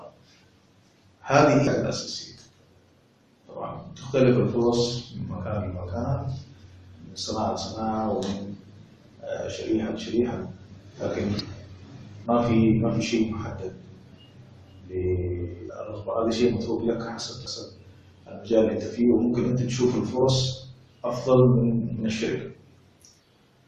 هذه هي الأساسية طبعا تختلف الفرص من مكان لمكان من صناعة لصناعة ومن آه، شريحة لشريحة لكن ما في ما في شيء محدد للرغبة آه، هذا شيء متروك لك حسب وحسب المجال اللي انت فيه وممكن انت تشوف الفرص افضل من من الشركه.